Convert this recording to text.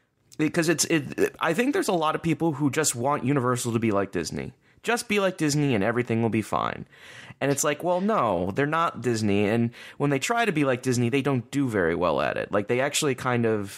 because it's it. I think there's a lot of people who just want Universal to be like Disney. Just be like Disney and everything will be fine. And it's like, well, no, they're not Disney. And when they try to be like Disney, they don't do very well at it. Like, they actually kind of